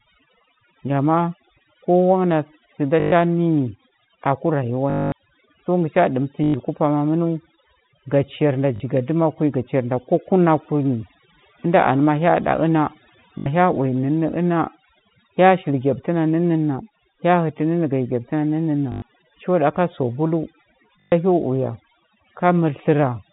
ngama kowa ngə na sə cha nə nyi aku rayuwa so ngə cha ɗəmtsə nji ku pama mənəu ga char nda jigadəma kunyi ga char nda kwakunakur nyi ənda anə ma hya ɗa əna hya uya nənnə əna hya shili gyaɓətə na nənna hya hətə nənnə ga yi gyaɓətə na nənna cho ɗa ka sabulu hyo uya ka mər tləra